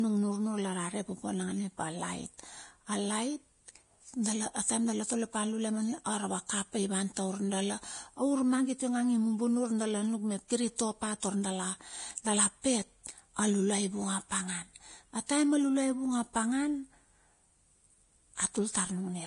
manung nurnur, lar a re popan naganda mep a lait. A lait dala a taim dala tolepa luluai ma uda a arvakapa i wan tour dala a urmangit ionga i mumbunur ala nuk mep kir i topa tur dala pet. A luluai i vung apangan a taem a luluai i vung apangan. A tul tar nung i